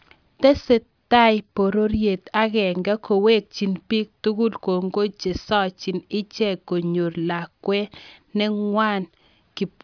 Tesetai bororiet akenge kowekchin bik tugul kongoi chesachim ichek konyor lakwet nengwang